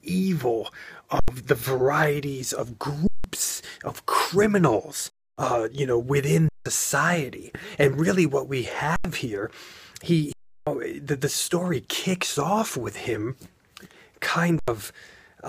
evil of the varieties of groups of criminals uh, you know within society and really what we have here he oh, the, the story kicks off with him kind of